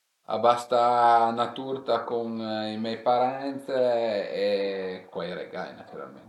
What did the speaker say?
A basta na turta cun i mei parent e cuai regai natüralment